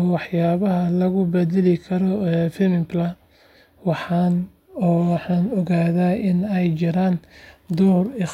waxyaabaha lagu beddeli karo femiplar, waxaan ogaadaa in ay jiraan dhowr